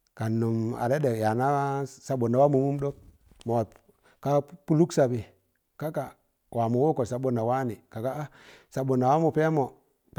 kan num aleɗe yana, sabụtgọ wa mọ mụm ɗọk, mọ wat ka pụlụk sabi kaka wamowuɗ kọ sabudgo wani ka ga a sabụtna waamọ pẹmọ